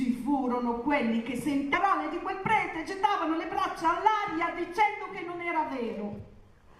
Ci furono quelli che sentendo parole di quel prete gettavano le braccia all'aria dicendo che non era vero.